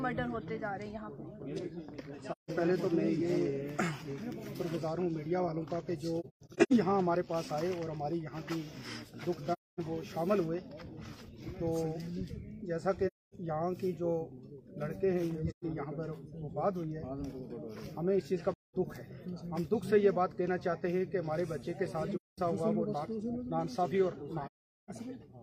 murder होते जा रहे हैं यहाँ पे पहले तो मैं ये शुक्रगुजार हूँ मीडिया वालों का कि जो यहाँ हमारे पास आए और हमारी यहाँ की दुख दर्द वो शामिल हुए तो जैसा कि यहाँ की जो लड़के हैं जिसकी यहाँ पर वो बात हुई है हमें इस चीज़ का दुख है हम दुख से ये बात कहना चाहते हैं कि हमारे बच्चे के साथ ऐसा हुआ वो नानसाफ़ी और नाहक है